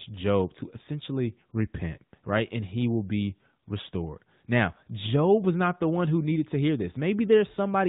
Job to essentially repent, right? And he will be restored. Now, Job was not the one who needed to hear this. Maybe there's somebody